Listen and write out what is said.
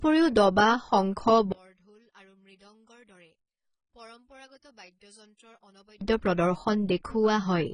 উপৰিও দবা, শংখ, বৰঢোল আৰু মৃদংগৰ দৰে পৰম্পৰাগত বাদ্যযন্ত্ৰৰ অনবদ্য প্ৰদৰ্শন দেখুওৱা হয়।